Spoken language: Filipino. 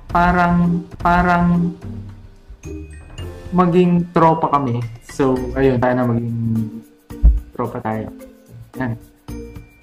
parang maging tropa kami. So, ayun sana maging tropa tayo. Yan.